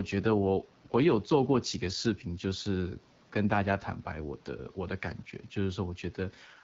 觉得我我有做过几个视频，就是跟大家坦白我的我的感觉，就是说我觉得